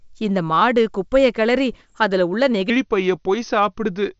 இந்த மாடு குப்பையக் கிளறி அதுல உள்ள நெகிழிப் பையப் போய் சாப்பிடுது.